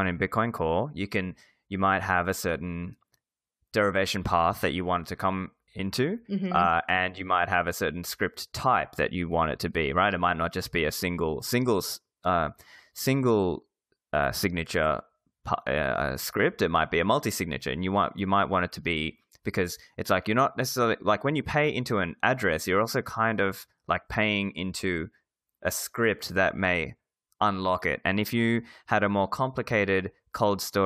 in Bitcoin Core. You can you might have a certain derivation path that you want to come into. Mm-hmm. Uh, and you might have a certain script type that you want it to be, right? It might not just be a single, single, uh, single uh, signature uh, uh, script. It might be a multi-signature, and you want you might want it to be because it's like you're not necessarily like when you pay into an address, you're also kind of like paying into a script that may unlock it. And if you had a more complicated cold